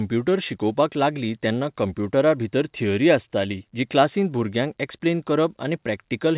computer शिकोवपाक लागलीं तेन्ना कंप्युटरा भितर थियोरी आसताली जी क्लासींत भुरग्यांक एक्सप्लेन करप आनी प्रॅक्टिकल